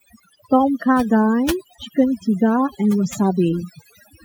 Tom Kha Gai Chicken Tikka and Wasabi